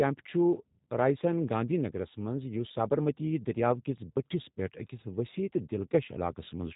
camp چھُ رایسان، گاندھی نگرس منٛز، یُس سابرمتی دٔریاوٕ کِس بٔٹھِس پٮ۪ٹھ أکِس ؤسیع تہٕ دِلکش علاقَس منٛز